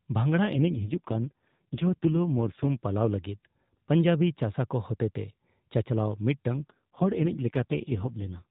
ᱵᱷᱟᱝᱲᱟ ᱮᱱᱮᱪ ᱦᱤᱡᱩᱜ ᱠᱟᱱ ᱡᱚ ᱛᱩᱞᱟᱹᱣ ᱢᱚᱨᱥᱩᱢ ᱯᱟᱞᱟᱣ ᱞᱟᱹᱜᱤᱫ ᱯᱚᱧᱡᱟᱵᱤ ᱪᱟᱥᱟ ᱠᱚ ᱦᱚᱛᱮᱛᱮ ᱪᱟᱼᱪᱟᱞᱟᱣ ᱢᱤᱫᱴᱟᱝ ᱦᱚᱲ ᱮᱱᱮᱪ ᱞᱮᱠᱟᱛᱮ ᱮᱦᱚᱵ ᱞᱮᱱᱟ ᱾